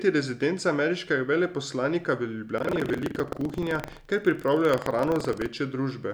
rezidence ameriškega veleposlanika v Ljubljani je velika kuhinja, kjer pripravljajo hrano za večje družbe.